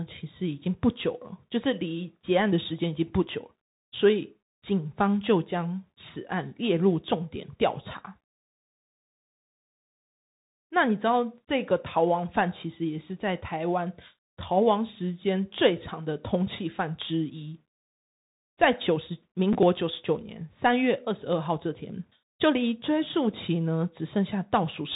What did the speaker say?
其实已经不久了，就是离结案的时间已经不久了，所以警方就将此案列入重点调查。那你知道，这个逃亡犯其实也是在台湾逃亡时间最长的通缉犯之一，在九十民国九十九年三月二十二号这天，就离追诉期呢只剩下倒数